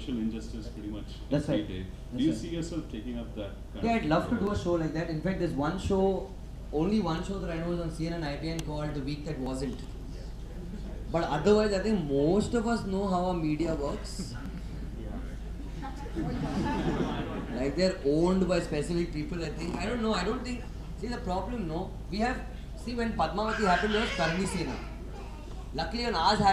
injustice pretty much That's every right. day. That's Do you right. see yourself taking up that? yeah, I'd love to do a show like that. In fact, there's one show, only one show that I know was on CNN IBN called The Week That Wasn't. But otherwise, I think most of us know how our media works. Like they're owned by specific people, I think. I don't know, I don't think. See, the problem, no. We have. See, when Padmavati happened, there was Karni Sena. Luckily, when ours